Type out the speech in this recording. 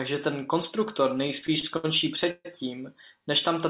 Takže ten konstruktor nejspíš skončí před tím, než tam ta